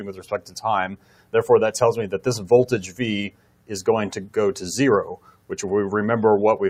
with respect to time. Therefore, that tells me that this voltage V is going to go to zero, which we remember what we've